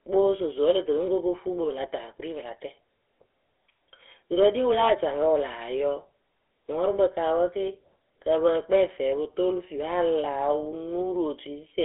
kpoo sooso wǝ ǝlǝtɨ mɨŋko oko fuu kpǝ pɨla ta okuri pɨla tɛ duturǝ ɖi wɨla caŋkǝ wɨ laa yɔ Mɔrɨkpǝ kawǝ ke kapǝ kpɛŋ fɛɛ opo toolu fiwe alawǝ onuru otui sɩsɩɛrɩ